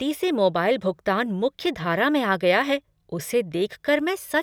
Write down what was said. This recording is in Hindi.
से मोबाइल भुगतान मुख्य धारा में आ गया है उसे देखकर मैं सच